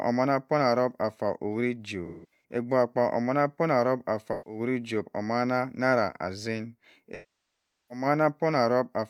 afa owit po erop owit